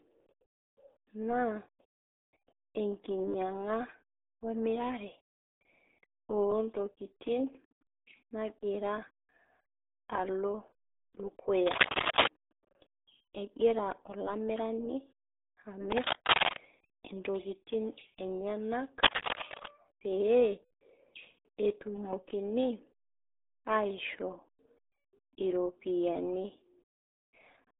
naa enkinyang'a wee mirare oo ntokitin nagira alo dukuya. Egira olamirani amir intokitin enyenak pee etumokini aishoo iropiani.